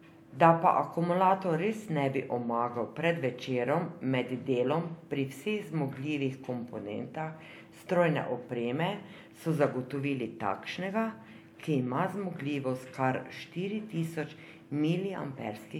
Da pa akumulator res ne bi omagal pred večerom med delom pri vseh zmogljivih komponentah strojne opreme, so zagotovili takšnega, ki ima zmogljivost kar štiri tisoč miliamperskih